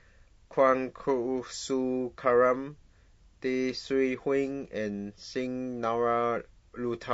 Kulasekaram Tay Seow Huah and Sang Lara